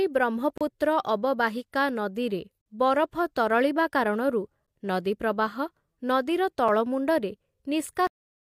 ବ୍ରହ୍ମପୁତ୍ର ଅବବାହିକା ନଦୀରେ ବରଫ ତରଳିବା କାରଣରୁ ନଦୀ ପ୍ରବାହ, ନଦୀର ତଳମୁଣ୍ଡରେ ନିଷ୍କାସନକୁ